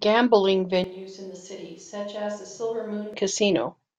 gambling venues in the city such as the Silver Moon casino.